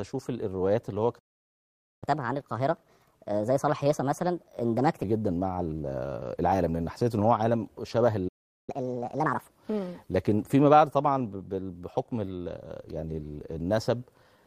اشوف الروايات اللي هو كتبها عن القاهره آه، زي صالح هيصه مثلا اندمجت جدا مع العالم لان حسيت ان هو عالم شبه اللي انا اعرفه لكن فيما بعد طبعا بحكم يعني النسب